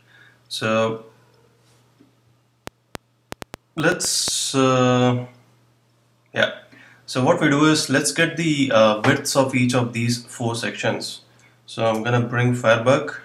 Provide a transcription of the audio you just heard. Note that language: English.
so let's uh, yeah so what we do is let's get the uh, widths of each of these four sections so I'm gonna bring Firebug